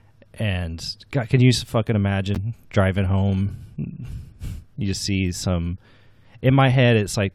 And God, can you fucking imagine driving home? you just see some. In my head, it's like